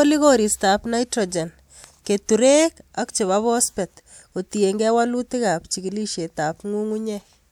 koristab nitrogen, keturek and chebo phoshate kotiengei wolutikab chikilisietab ng'ung'unyek.